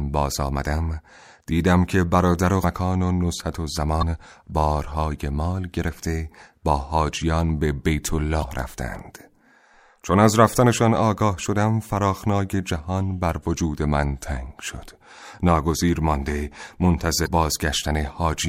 باز آمدم دیدم که برادر و مکان و نصحت و زمان بارهای مال گرفته با حاجیان به بیت الله رفتند چون از رفتنشان آگاه شدم فراخنای جهان بر وجود من تنگ شد ناگزیر مانده منتظر بازگشتن حاجیان